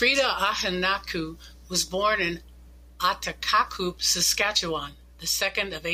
Freda Ahenakew was born in Ahtahkakoop, Saskatchewan, the second of